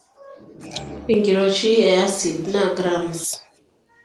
Enkiroishi e asid naa g.